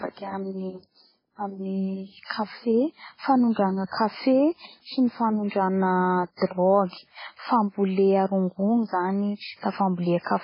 miavaky amy Cafe fagnondrana cafe sy ny fanondragna drogy fambolea rongony zany da fambolea